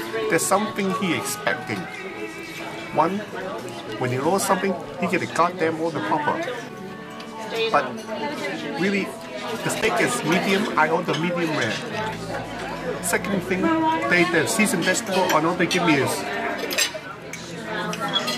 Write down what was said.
there's something he expecting. One, when you rolls something, you get a goddamn wall popper. But really, the steak is medium, I order medium rare. Second thing, they the seasoned vegetable or not they give me is